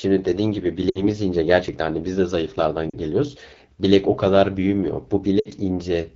Şimdi dediğin gibi bileğimiz ince gerçekten hani biz de zayıflardan geliyoruz. Bilek o kadar büyümüyor. Bu bilek ince,